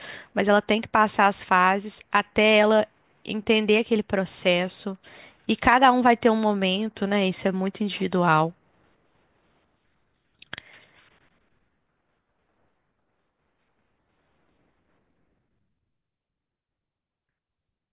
mas ela tem que passar as fases até ela entender aquele processo e cada um vai ter um momento, né? Isso é muito individual.